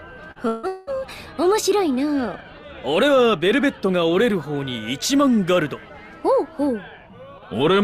ほう面白いな俺はベルベットが折れる方に1万ガルドほうほう俺